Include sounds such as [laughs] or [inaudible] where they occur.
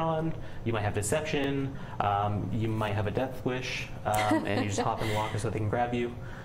head-on, you might have deception, um, you might have a death wish, um, and you just [laughs] hop in a locker so they can grab you.